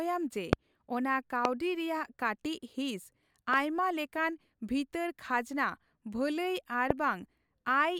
ᱫᱚᱦᱚᱭᱟᱢ ᱡᱮ, ᱚᱱᱟ ᱠᱟᱹᱣᱰᱤ ᱨᱮᱭᱟᱜ ᱠᱟᱴᱤᱪ ᱦᱤᱸᱥ ᱟᱭᱢᱟ ᱞᱮᱠᱟᱱ ᱵᱷᱤᱛᱟᱹᱨ ᱠᱷᱟᱡᱱᱟ ᱵᱷᱟᱹᱞᱟᱹᱭ ᱟᱨᱵᱟᱝ